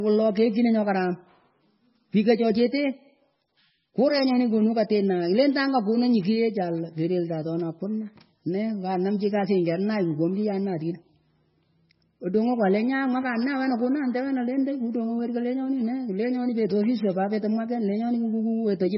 tkwul loh keychinah nyokaram pikahchoh cheteh kureh nyonih konuh kutinah endah angah kanunyuh kieychah lah kereltah atonih hakuna nee kanam chih kasinyih kenak yunahtinah edongokah lenyae mwakanah konadeh wenah lendah kudongah werkah lenyonih née lenyonih peteh asiswah pat peteh kasinyih